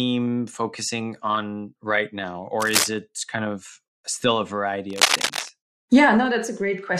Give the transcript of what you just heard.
team focusing on right now? Or is it kind of still a variety of things? Yeah, no, that's a great